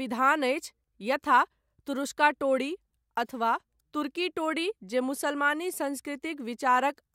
अभिधान अछि यथा तुरुष्का टोडी अथवा तुर्की टोडी जे मुसलमानी संस्कृतिक विचारक